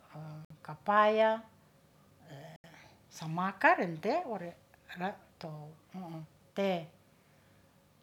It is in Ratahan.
kapaya, sama karen te ore, ra to